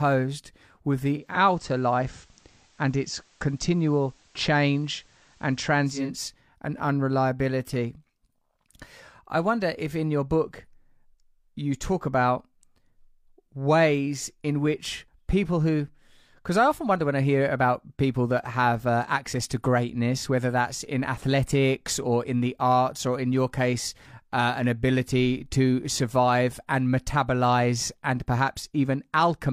with the outer life and its continual change and transience and unreliability. I wonder if in your book you talk about ways in which people who because I often wonder when I hear about people that have uh, access to greatness, whether that's in athletics or in the arts or in your case, uh, an ability to survive and metabolize and perhaps even